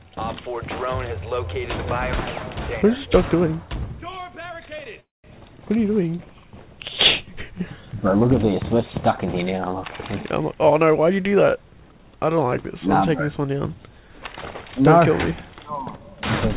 Op 4 drone has located the biohazard container. What is Doc doing? Door barricaded. What are you doing? Bro, look at this. We're stuck in here now. Like, oh no, why'd you do that? I don't like this. Nah, I'm taking bro. this one down. Don't no. kill me. No.